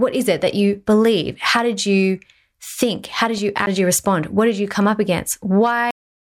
What is it that you believe? How did you think how did you act did you respond what did you come up against why